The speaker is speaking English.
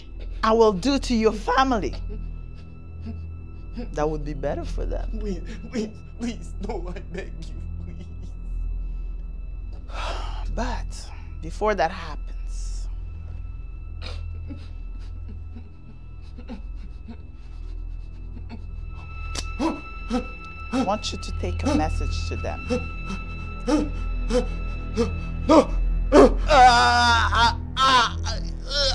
I will do to your family? That would be better for them. Please, please, please, no, I beg you, please. But before that happens, want you to take a message to them.